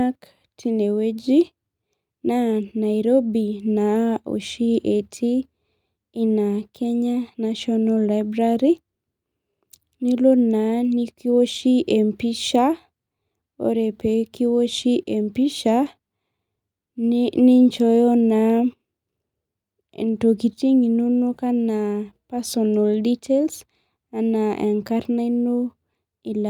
tinewueji na nairobi na oshi etii ina kenya national library nilo na kiwoshibempisha ore pekiwoshi empisha ninchooyo naa ntokitin inonok anaa personal details anaa enkarna ino